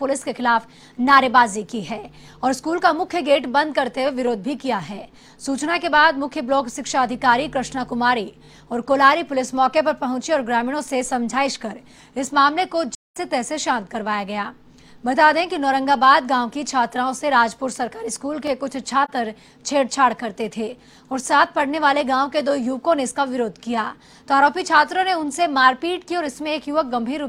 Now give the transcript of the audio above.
police के खिलाफ नारेबाजी की है और स्कूल का मुख्य गेट बंद करते हुए विरोध भी किया है सूचना के बाद मुख्य ब्लॉक शिक्षा अधिकारी कृष्णा कुमारी और कोलारी पुलिस मौके पर पहुंची और ग्रामीणों से समझाइश कर इस मामले को जैसे तैसे शांत करवाया गया बता दें कि नौरंगाबाद गांव की छात्राओं से राजपुर सरकारी स्कूल के कुछ छात्र छेड़छाड़ करते थे और साथ पढ़ने वाले गांव के दो युवकों ने इसका विरोध किया तो आरोपी छात्रों ने उनसे मारपीट की और इसमें एक युवक गंभीर रूप